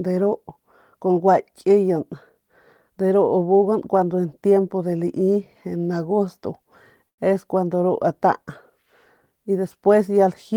deru con gua kieyet deru abugan kuando en tiempo en agosto cuando ru ata y despues ya